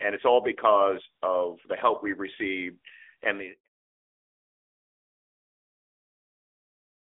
and it's all because of the help we received and the and the assist we've received from our viewers. So thanks to the viewers again.